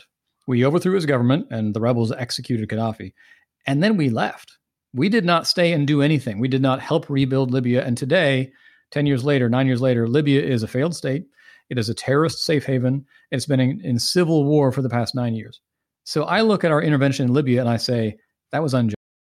We overthrew his government and the rebels executed Gaddafi. And then we left. We did not stay and do anything. We did not help rebuild Libya. And today, 10 years later, nine years later, Libya is a failed state. It is a terrorist safe haven. It's been in, in civil war for the past nine years. So I look at our intervention in Libya and I say, that was unjust.